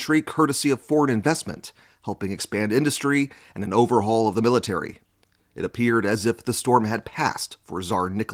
courtesy of foreign investment, helping expand industry and an overhaul of the military. It appeared as if the storm had passed for Tsar Nicholas